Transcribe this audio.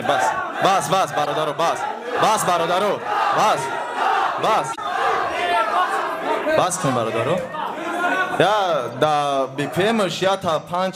бас бас бас бародару бас бас бародару бас бас бас кун бародару я да бипемаш я та панҷ